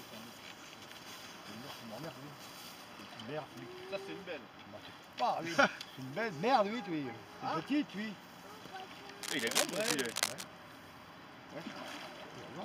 c'est un monstre merde, lui. Ça, c'est une belle. Bah, c'est une belle merde, oui, oui. C'est ah. petite, oui. Ah, il est grand, mon ouais. filet. Ouais. ouais.